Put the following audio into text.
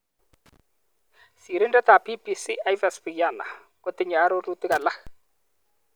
Sirindetab BBC Yves Bucyana kotinyei arorutik alak.